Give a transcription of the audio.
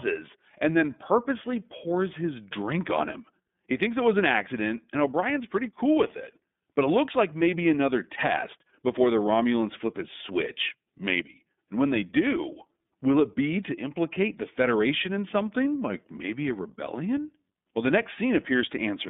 and then purposely pours his drink on him. He thinks it was an accident, and O'Brien's pretty cool with it. But it looks like maybe another test before the Romulans flip his switch. Maybe. And when they do, will it be to implicate the Federation in something? Like maybe a rebellion? Well, the next scene appears to answer